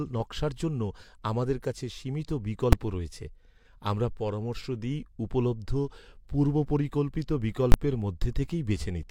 নকশার জন্য আমাদের কাছে সীমিত বিকল্প রয়েছে। আমরা পরামর্শ দিই উপলব্ধ পূর্ব পরিকল্পিত বিকল্পের মধ্যে থেকেই বেছে নিতে।